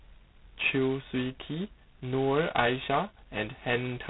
Chew Swee Kee Noor Aishah and Henn